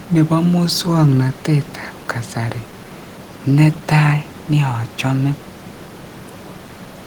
nebo muswoknotet ab kasari netai neochome,